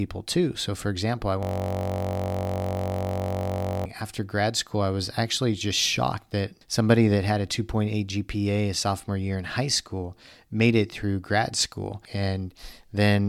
people too. So, for example, I went After grad school, I was actually just shocked that somebody that had a 2.8 GPA a sophomore year in high school made it through grad school. And then